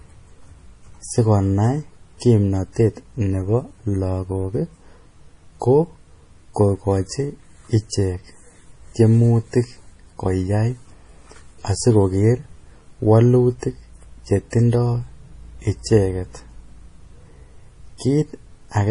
sikonai kimnotet nebo lakok ko kokochi ichek tiemutik koyai asikoker walutik chetindoi icheket kiit age